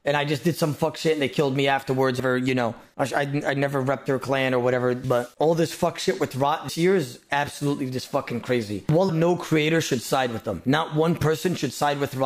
And I just did some fuck shit and they killed me afterwards. never, you know, I, I, I never rep their clan or whatever. But all this fuck shit with Rot this year is absolutely just fucking crazy. Walla, no creator should side with them. Not one person should side with